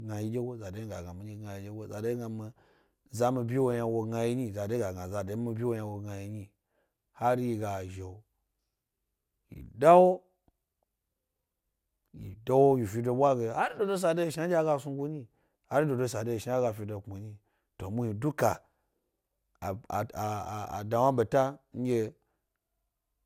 gna yi dyego zade gna mi, pati hni gna yi dye go, zade ezni hari yi zhio yifido bwage. Zabe gna mi pati hni gna yi ɗyego, zabe gnami za mi vi wo yna gna yin y zade ga gna zade ni vi wo yna gna yi nyi, hari yi ga zhio, yi dawo, yi towo yi fido bwa ge hari dodo sade eyi shnanɗye a aga snugu nyi, hari dodo yi sade snanɗye a ga fido kpm, nyi lo muhni duka a da wna ɓeta nɗye